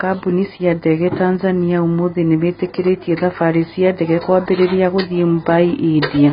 Kambuni cia ndege Tanzania ũmũthĩ nĩ wĩtĩkĩrĩte thabari cia ndege kwambĩrĩria gũthiĩ Mumbai, India